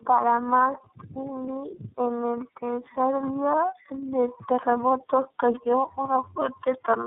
Para más inri, en el tercer día de terremotos cayó una fuerte